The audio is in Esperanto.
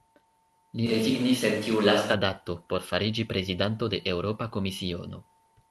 Li rezignis en tiu lasta dato por fariĝi prezidanto de Eŭropa Komisiono.